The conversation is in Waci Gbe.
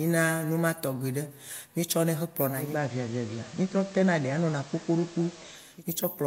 nyina numa tɔgbi ɖe, mì tsɔ nɛ keŋ kplɔna anyigba ʋia ʋia ʋia ʋia, mì trɔ tena ɖea enɔnɔ kpokpoɖokpoe mì tsɔ